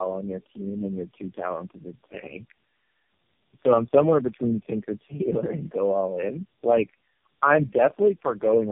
on your team and you're too talented to tank. So I'm somewhere between Tinker Taylor and go all in. Like I'm definitely for going